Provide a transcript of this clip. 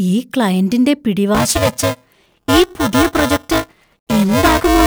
ഈ ക്ലയന്‍റിന്‍റെ പിടിവാശി വച്ച് ഈ പുതിയ പ്രോജെക്റ്റ്‌ എന്താകുമോ